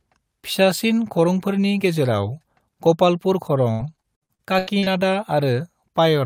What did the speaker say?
फिसासिन खरंफोरनि गेजेराव ग'पालपुर खरं, काकीनाडा आरो पायरा।